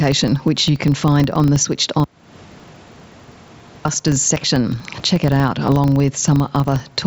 which you can find on the Switched On Mythbusters section. Check it out, along with some other